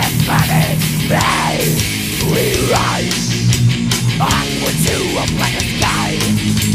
that funny we rise Onward to a blacker sky